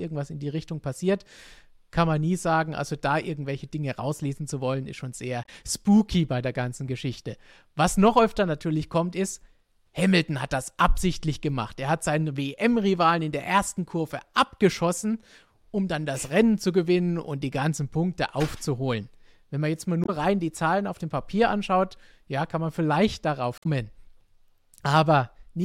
irgendwas in die Richtung passiert kann man nie sagen. Also da irgendwelche Dinge rauslesen zu wollen, ist schon sehr spooky bei der ganzen Geschichte. Was noch öfter natürlich kommt, ist, Hamilton hat das absichtlich gemacht. Er hat seinen WM-Rivalen in der ersten Kurve abgeschossen um dann das Rennen zu gewinnen und die ganzen Punkte aufzuholen. Wenn man jetzt mal nur rein die Zahlen auf dem Papier anschaut, ja, kann man vielleicht darauf kommen. Aber